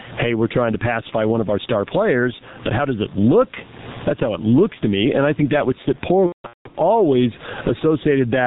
"Hey, we're trying to pacify one of our star players," but how does it look? That's how it looks to me. And I think that would sit poorly. And I've always associated